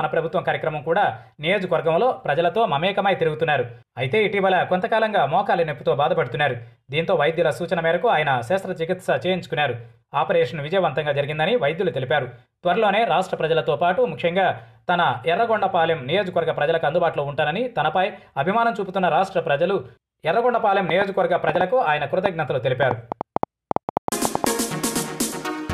మన ప్రభుత్వం కార్యక్రమం కూడా నియోజకవర్గంలో ప్రజలతో మమేకమై తిరుగుతున్నారు అయితే ఇటీవల కొంతకాలంగా మోకాలి నొప్పితో బాధపడుతున్నారు దీంతో వైద్యుల సూచన మేరకు ఆయన శస్త్రచికిత్స చేయించుకున్నారు ఆపరేషన్ విజయవంతంగా జరిగిందని వైద్యులు తెలిపారు త్వరలోనే రాష్ట్ర ప్రజలతో పాటు ముఖ్యంగా తన ఎర్రగొండపాలెం నియోజకవర్గ ప్రజలకు అందుబాటులో ఉంటానని తనపై అభిమానం చూపుతున్న రాష్ట్ర ప్రజలు ఎర్రగొండపాలెం నియోజకవర్గ ప్రజలకు ఆయన కృతజ్ఞతలు తెలిపారు